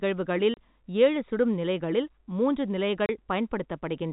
நிகழ்வுகளில், ஏழு சுடும் நிலைகளில் மூன்று நிலைகள் பயன்படுத்தப்படுகின்றன.